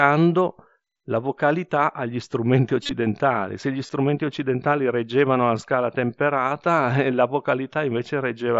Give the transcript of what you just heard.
applicando la vocalità agli strumenti occidentali. Se gli strumenti occidentali reggevano la scala temperata, eh, la vocalità invece reggeva